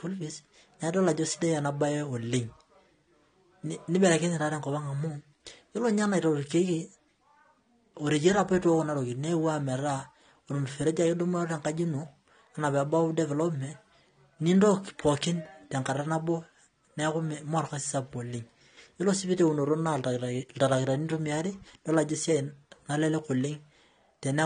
school fees neaku idol ajo isidai ena bae oleng nibelekenyenye taadi enkop ang amu ore ninye apa enaterunyieki naa oreiyiet apa neeuu ometaa ormfereji ake idumu tenkaji ino enaa pee ebau development nitook pooki tekata nabo neaku Mee orkazi sapuk oleng ore sii teunoto naa oltarikitani itumiari idol ajo esiai nalelek oleng tiniamua